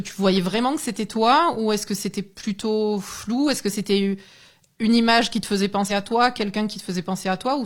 tu voyais vraiment que c'était toi Ou est-ce que c'était plutôt flou Est-ce que c'était une image qui te faisait penser à toi, quelqu'un qui te faisait penser à toi Ou